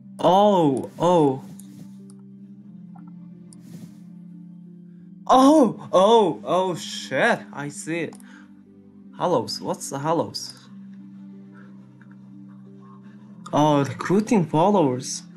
Oh, oh. Oh, oh, oh, shit. I s